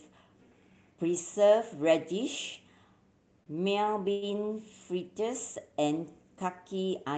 Preserved Radish Mung Bean Fritters and Kaki